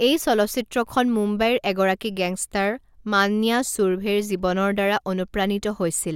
এই চলচ্চিত্ৰখন মুম্বাইৰ এগৰাকী গেংষ্টাৰ মান্যা ছুৰভেৰ জীৱনৰদ্বাৰা অনুপ্ৰাণিত হৈছিল।